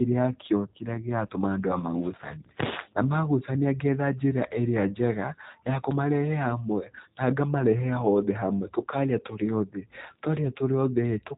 kĩrĩa kĩo, kĩrĩa kĩratũma andũ aya magucanie. Na magucania ngetha njĩra ĩrĩa njega ya kũmarehe hamwe na ngamarehe othe hamwe tũkaria tũrĩ othe. Twaria tũrĩ othe